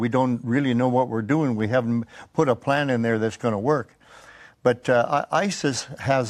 We don't really know what we're doing. We haven't put a plan in there that's going to work. But uh, ISIS has